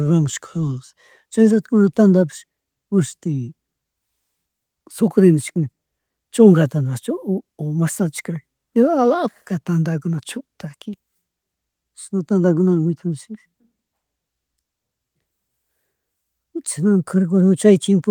kujarakana, chay rato kuna tandapih imashuti sucre nishka chungata nachu o mashnachu karka alaja tandatakun chuta que chishna tandakuna maytijarish, chisna mi kajarka warmi chay